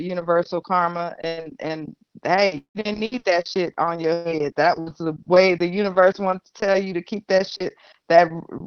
universal karma and and hey, you didn't need that shit on your head. That was the way the universe wanted to tell you to keep that shit, that